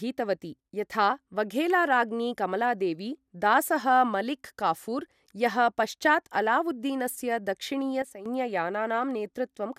गृहीतवती यथा वघेलाराज्ञी कमलादेवी, दासः मलिक् काफूर्, यः पश्चात् अलावुद्दीनस्य दक्षिणीय सैन्ययानानां नेतृत्वं